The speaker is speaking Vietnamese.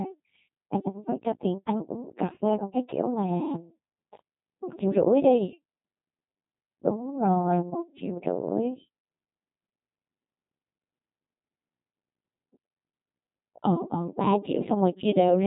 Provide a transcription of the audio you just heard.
nè ba trăm sáu cho tiền ăn uống cà phê đồ cái kiểu là một triệu rưỡi đi đúng rồi một triệu rưỡi ờ ờ ba triệu xong rồi chia đều